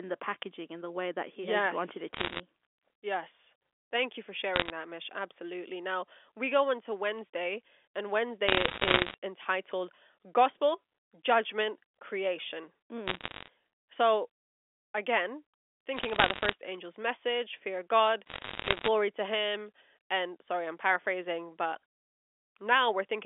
the packaging in the way that he yes. has wanted it to me. Yes. Thank you for sharing that, Mish. Absolutely. Now, we go on to Wednesday, and Wednesday is entitled Gospel, Judgment, Creation. Mm. So, again, thinking about the first angel's message fear God, give glory to him. And sorry, I'm paraphrasing, but now we're thinking